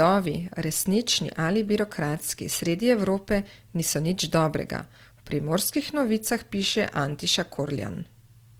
zidovi, resnični ali birokratski, sredi Evrope niso nič dobrega, v Primorskih novicah piše Antiša Korljan.